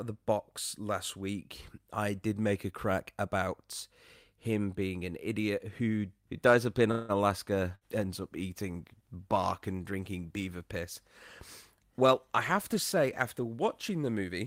of the box last week, I did make a crack about him being an idiot who dies up in Alaska, ends up eating bark and drinking beaver piss. Well, I have to say, after watching the movie,